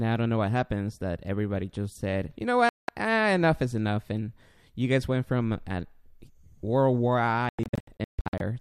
I don't know what happens that everybody just said, you know what, ah, enough is enough, and you guys went from a worldwide empire